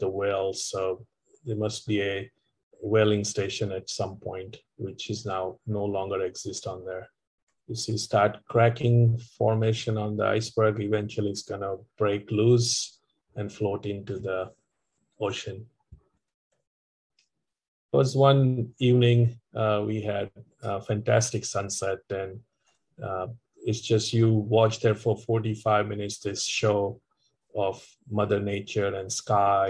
the well. So there must be a whaling station at some point, which is now no longer exist on there. You see, start cracking formation on the iceberg. Eventually, it's going to break loose and float into the ocean. It was one evening uh, we had a fantastic sunset and uh, it's just you watch there for 45 minutes this show of mother nature and sky